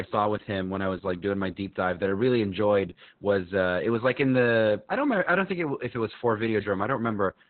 saw with him when I was like doing my deep dive that I really enjoyed was uh, it was like in the I don't I don't think it, if it was for Videodrome I don't remember